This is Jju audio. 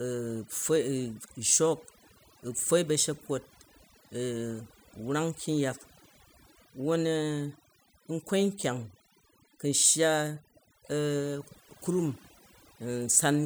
u pfwoi, shok, nfwoi bashekamit u wrang nkyang yak won u n kiro nkyang kan shya kran kurai